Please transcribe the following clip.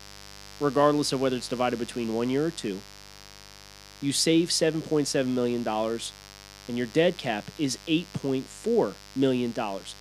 regardless of whether it's divided between one year or two. You save $7.7 million, and your dead cap is $8.4 million.